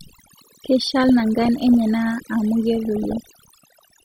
Keshal nangan enyana amu keitoyio